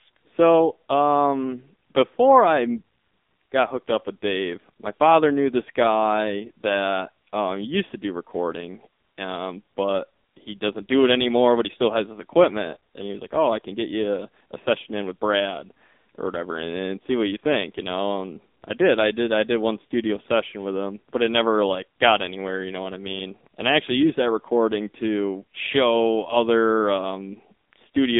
So, um, before I got hooked up with Dave, my father knew this guy that um, used to do recording, um, but he doesn't do it anymore, but he still has his equipment. And he was like, "Oh, I can get you a session in with Brad or whatever, and, and see what you think," you know. And I did, I did, I did one studio session with him, but it never like got anywhere. You know what I mean? And I actually used that recording to show other um, studio